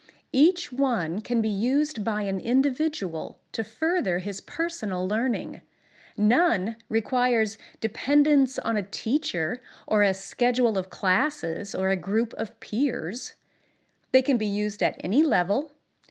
Each one can be used by an individual to further his personal learning None requires dependence on a teacher or a schedule of classes or a group of peers. They can be used at any level